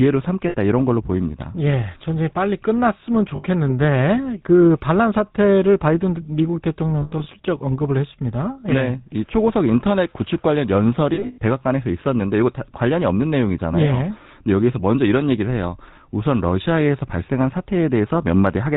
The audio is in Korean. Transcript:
기회로 삼겠다 이런 걸로 보입니다. 예, 전쟁이 빨리 끝났으면 좋겠는데 그 반란 사태를 바이든 미국 대통령도 슬쩍 언급을 했습니다. 예. 네, 이 초고속 인터넷 구축 관련 연설이 백악관에서 있었는데 이거 관련이 없는 내용이잖아요. 예. 근데 여기에서 먼저 이런 얘기를 해요. 우선 러시아에서 발생한 사태에 대해서 몇 마디